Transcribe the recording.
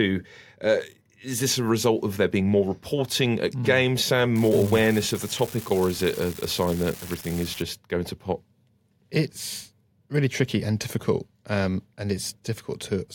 too. Uh, is this a result of there being more reporting at mm. games, Sam, more mm. awareness of the topic, or is it a, a, sign that everything is just going to pot? It's really tricky and difficult, um, and it's difficult to